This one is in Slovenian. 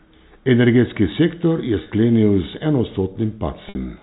Energetski sektor je sklenil z enoodstotnim padcem.